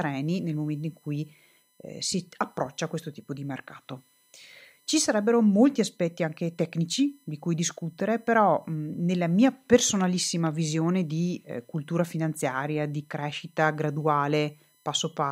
sereni nel momento in cui eh, si approccia a questo tipo di mercato. Ci sarebbero molti aspetti anche tecnici di cui discutere, però mh, nella mia personalissima visione di eh, cultura finanziaria, di crescita graduale, passo